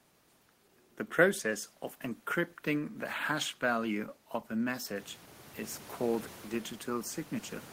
The process of encrypting the hash value of a message is called digital signature.